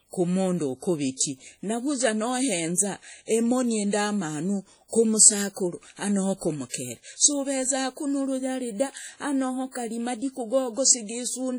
ku mundu akuviti. Navuza nohenza emoni indamanu kumusakuru anoho kumukere si ovezaku nuruyari dave, anoho kari madiku gogo si gisunda